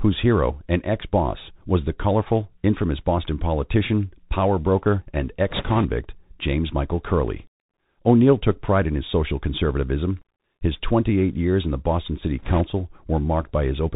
whose hero and ex boss was the colorful, infamous Boston politician, power broker, and ex convict, James Michael Curley. O'Neill took pride in his social conservatism. His 28 years in the Boston City Council were marked by his open